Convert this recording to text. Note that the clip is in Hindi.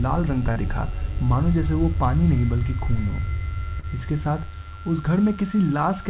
लाल रंग का दिखा मानो जैसे वो पानी नहीं बल्कि खून हो इसके साथ उस घर में किसी लाश के